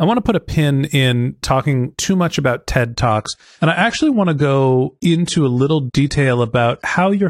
I want to put a pin in talking too much about TED Talks. And I actually want to go into a little detail about how you're